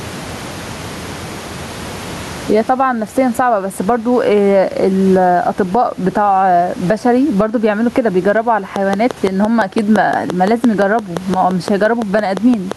هي طبعا نفسيا صعبه بس برضو آه، الاطباء بتاع آه، بشري برضو بيعملوا كده بيجربوا على حيوانات لان هم اكيد ما, ما لازم يجربوا ما هو مش هيجربوا في بني ادمين